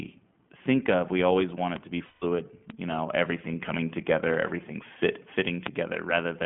think of. We always want it to be fluid, you know, everything coming together, everything fit fitting together, rather